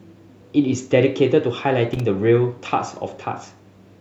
it is dedicated to highlighting the real turds of turds